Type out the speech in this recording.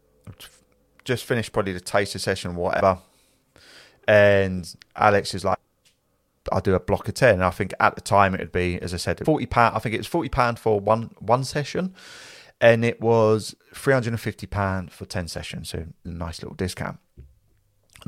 just finished probably the taster session, whatever. And Alex is like, I'll do a block of 10. And I think at the time it would be, as I said, 40 pound, I think it was 40 pound for one, one session and it was 350 pound for 10 sessions. So nice little discount.